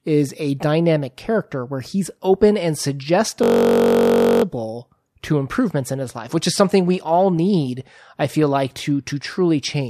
is a dynamic character where he's open and suggestible to improvements in his life, which is something we all need, I feel like, to to truly change.